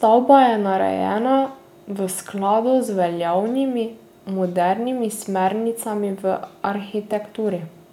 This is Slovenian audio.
Stavba je narejena v skladu z veljavnimi modernimi smernicami v arhitekturi.